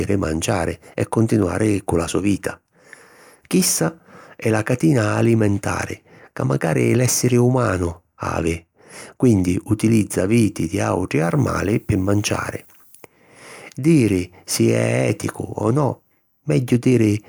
manciari e continuari cu la so vita. Chissa è la catina alimentari ca macari l'èssiri umanu havi, quindi utilizza viti di àutri armali pi manciari. Diri si è èticu o no, megghiu diri